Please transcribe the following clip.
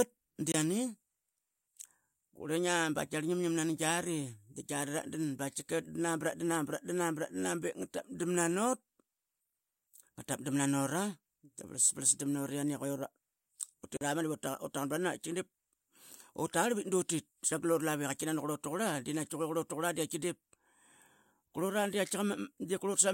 diane qurlinga ba katkiakar ngi minigiam nani glari di giari ratdan bratdana bratdana bratdana be ngra tapdamna nora. Da vrlas prlas dam noriane que utira manap ur taqan brana. Dip utarl vit dutit sagal ura lavu l katki nani qrlot tuqrla di katki dip qrlot